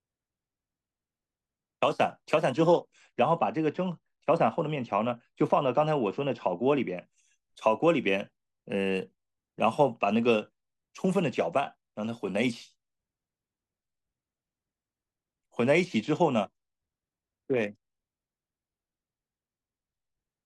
调散，调散之后，然后把这个蒸调散后的面条呢，就放到刚才我说那炒锅里边，炒锅里边，呃，然后把那个充分的搅拌，让它混在一起，混在一起之后呢。对，